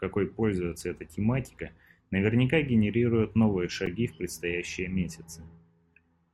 какой пользуется эта тематика, наверняка генерирует новые шаги в предстоящие месяцы.